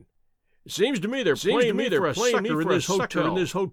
It seems to me they're playing me for a sucker in this